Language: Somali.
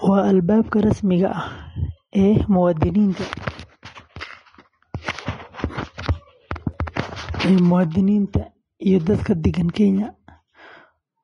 Waa albaabka rasmiga ah ee muwaadiniinta iyo dadka deggen Kenya